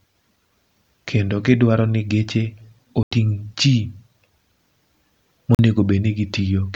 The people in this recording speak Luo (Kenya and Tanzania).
Kendo gidwaro ni geche oting' ji monego bedni giting'o.